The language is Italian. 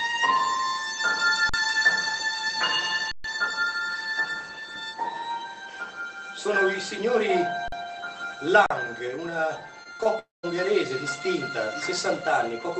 sono i signori Lang, una coppia ungherese distinta di 60 anni, poco